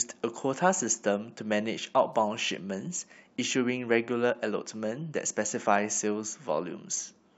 a quota system to manage outbound shipments issuing regular allotment that specify sales volumes